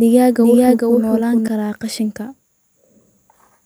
Digaagga waxay ku noolaan karaan qashinka.